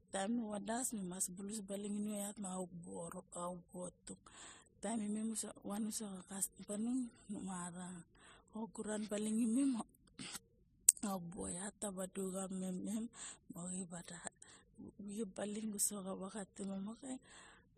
Taem nu vadas mi mas bulus baling inung yat ma uk bo tung taem imem mi van uso xa kastam tanung nu mara oguran baling imem auk bu yat taba duxuma mem moxo xip odas xip odas xip baling uso xa vaga timem, oke